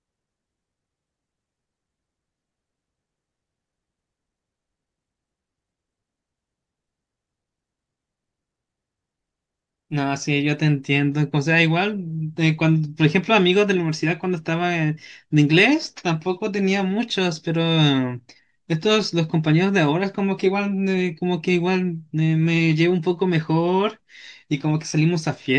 no, sí, yo te entiendo. O sea, igual, de cuando, por ejemplo, amigos de la universidad cuando estaba en, de inglés, tampoco tenía muchos, pero eh, estos, los compañeros de ahora, es como que igual, eh, como que igual eh, me llevo un poco mejor y como que salimos a